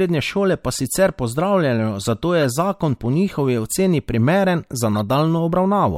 srednje šole pa sicer pozdravljajo, zato je zakon po njihovi oceni primeren za nadaljnjo obravnavo.